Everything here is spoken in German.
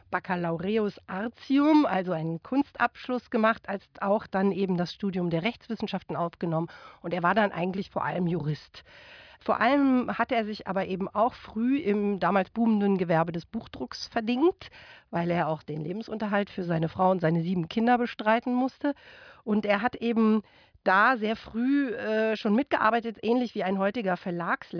Baccalaureus Artium, also einen Kunstabschluss gemacht, als auch dann eben das Studium der Rechtswissenschaften aufgenommen. Und er war dann eigentlich vor allem Jurist. Vor allem hat er sich aber eben auch früh im damals boomenden Gewerbe des Buchdrucks verdingt, weil er auch den Lebensunterhalt für seine Frau und seine sieben Kinder bestreiten musste. Und er hat eben da sehr früh äh, schon mitgearbeitet, ähnlich wie ein heutiger Verlagslektor